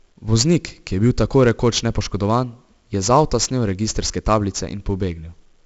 Voznik, ki je bil tako rekoč nepoškodovan, je z avta snel registrske tablice in pobegnil.